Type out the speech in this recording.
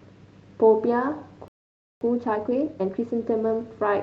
popiah Ku Chai Kueh and Chrysanthemum Fried